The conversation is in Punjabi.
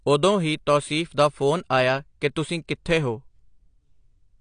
ਉਦੋਂ ਹੀ ਤੌਸੀਫ਼ ਦਾ ਫ਼ੋਨ ਆਇਆ ਕਿ ਤੁਸੀਂ ਕਿੱਥੇ ਹੋ.